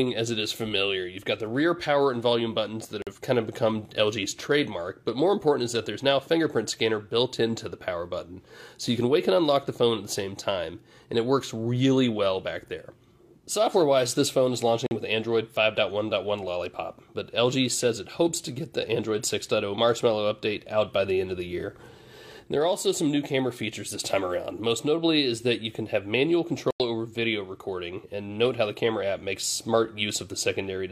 as it is familiar. You've got the rear power and volume buttons that have kind of become LG's trademark, but more important is that there's now a fingerprint scanner built into the power button, so you can wake and unlock the phone at the same time, and it works really well back there. Software wise, this phone is launching with Android 5.1.1 Lollipop, but LG says it hopes to get the Android 6.0 Marshmallow update out by the end of the year. There are also some new camera features this time around. Most notably is that you can have manual control over video recording, and note how the camera app makes smart use of the secondary